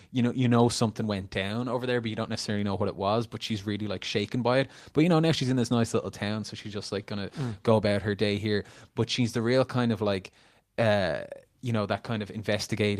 you know you know something went down over there but you don't necessarily know what it was but she's really like shaken by it but you know now she's in this nice little town so she's just like gonna mm. go about her day here but she's the real kind of like uh, you know that kind of investigative